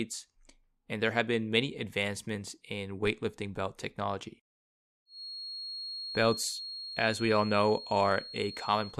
and there have been many advancements in weightlifting belt technology. Belts, as we all know, are a commonplace